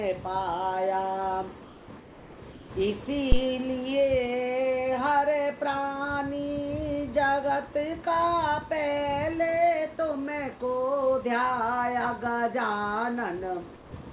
पाया इसीलिए हर प्राणी जगत का पहले तुम्हें को ध्याया गजानन